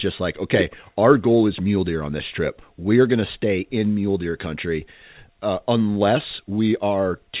just like, okay, our goal is mule deer on this trip. We are going to stay in mule deer country uh, unless we are